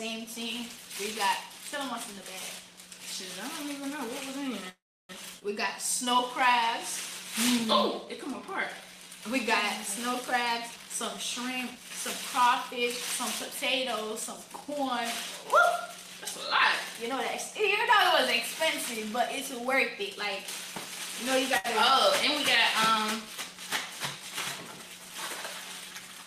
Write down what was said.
same thing. We got, tell them what's in the bag. Shit, I don't even know what was in here. We got snow crabs. Mm. Oh, it come apart. We got snow crabs, some shrimp, some crawfish, some potatoes, some corn. Woo! That's a lot. You know that you know it was expensive, but it's worth it. Like you know you gotta Oh, and we got um